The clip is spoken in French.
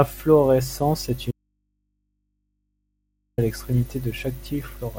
L'inflorescence est une à l'extrémité de chaque tige florale.